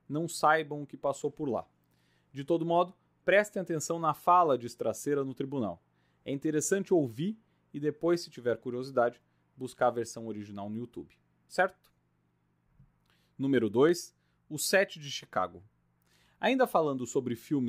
não saibam o que passou por lá. De todo modo, prestem atenção na fala de Estraceira no tribunal. É interessante ouvir e depois, se tiver curiosidade, buscar a versão original no YouTube, certo? Número 2, O Sete de Chicago. Ainda falando sobre filmes